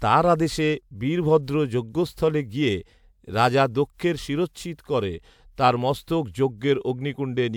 তার আদেশে বীরভদ্ৰ যজ্ঞস্থলে গিয়ে রাজা দক্ষের শিরোচ্ছেদ করে তার মস্তক যজ্ঞএর অগ্নিকুণ্ডে